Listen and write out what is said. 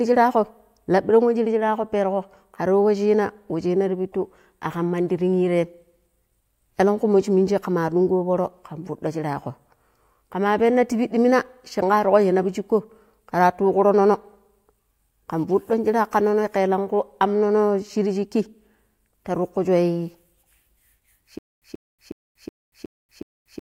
shrago laɓiran wai shir shrag̱o perogo kar wa waishina, washina ti pitu aƙam mandi tingrin ti ye keelakui mo shi mingi mar ɗungugo fooro kan futo shirago kama pena ti piɗi mina shinga aargo ya nabu shigg ko karaatu ugro trono kan fuɗon shira ka tronoi keelankui trono shir shiki ta trukujoi